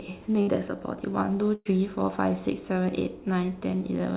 okay I think that's about it one two three four five six seven eight nine ten